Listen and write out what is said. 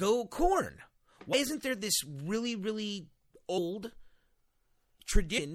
go corn? Why isn't there this really, really old tradition